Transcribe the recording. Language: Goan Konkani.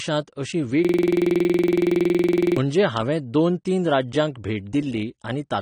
देशांत अशीं वेगवेगळीं म्हणजे हांवें दोन तीन राज्यांक भेट दिल्ली आनी